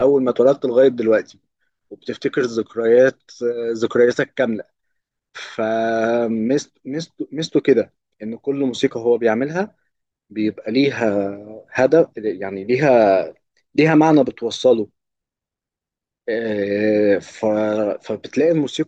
أول ما اتولدت لغاية دلوقتي وبتفتكر ذكريات آه، ذكرياتك كاملة فميزته كده إن كل موسيقى هو بيعملها بيبقى ليها هدف يعني ليها ليها معنى بتوصله آه، ف... فبتلاقي الموسيقى